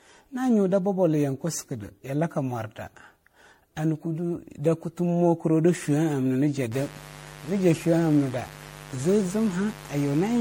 na nyu da babola yan kossikedi yaalaka mwarda a nii kutean mokiro daa shoamna nii jaadem nii jah shohamnida kii zea zimha a yuh nanni